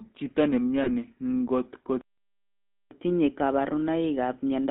chito ne myani nko ko tinye kabarunikab myondo